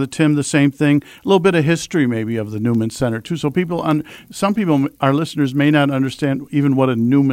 Tim the same thing. A little bit of history, maybe, of the Newman Center too. So people some people, our listeners may not understand even what a Newman